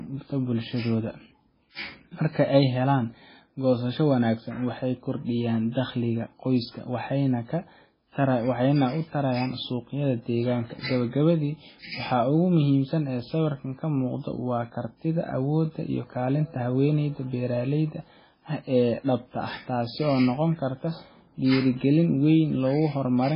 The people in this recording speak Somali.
tan bulshadooda. Mark ay helaan goosasho wanaagsan, waxay kordhiyaan dakhliga qoyska, waxayna wax u tarayaan suuqyada deegaanka. Gabagabadii, waxa ugu muhiimsan ee sawirkan ka muuqda waa kartida, awoodda iyo kaalinta haweeneyda beeraleyda ah ee dhabta ah, taas oo noqon karta dhiirrigelin weyn oo lagu horumarin